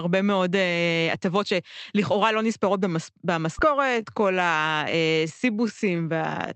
הרבה מאוד אה, הטבות שלכאורה לא נספרות במס, במשכורת, כל הסיבוסים והטנביס,